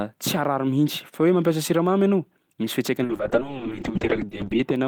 tsy harary mihitsy fa hoe mampiasa sirmamy anao, misy fiantraikany am'vatanao igny, mety ho teraky diabety